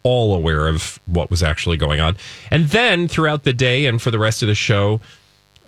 all aware of what was actually going on. And then throughout the day and for the rest of the show,